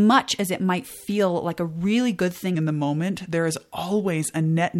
much as it might feel like a really good thing in the moment, there is always a net